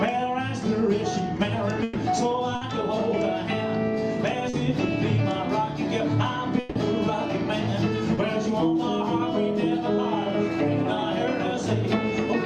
who I demand. Well, she won my heart, we never lied. And I heard her say, Oh,